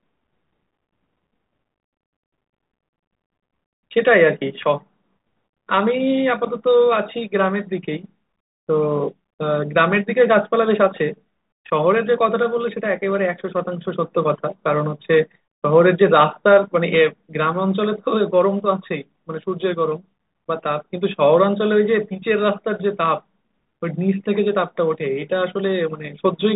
সেটাই আর কি শখ আমি আপাতত আছি গ্রামের দিকেই তো আহ, গ্রামের দিকে গাছপালা বেশ আছে শহরের যে কথাটা বললে সেটা একেবারে একশো শতাংশ সত্য কথা কারণ হচ্ছে শহরের যে রাস্তার মানে এ, গ্রাম অঞ্চলে তো গরম তো আছেই মানে সূর্যের গরম বা তাপ কিন্তু শহর অঞ্চলে ওই যে পিচের রাস্তার যে তাপ ওই নিচ থেকে যে তাপটা ওঠে এটা আসলে মানে সহ্যই